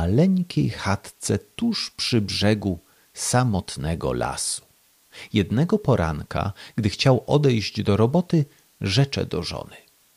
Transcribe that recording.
maleńkiej chatce tuż przy brzegu samotnego lasu. Jednego poranka, gdy chciał odejść do roboty, rzecze do żony –